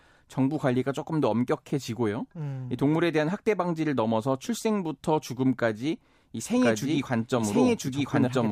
정부 관리가 조금 더 엄격해지고요. 음. 이 동물에 대한 학대 방지를 넘어서 출생부터 죽음까지 이 생애 주기 관점으로 이 접근을